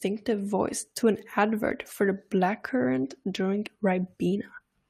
distinctive voice to an advert for the blackcurrant drink Ribena.